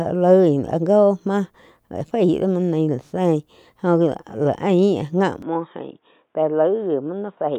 loi áh joh máh fai do múo ni lá sein joh ni lá ain áh nja muo ain pe laig gi muo ni fei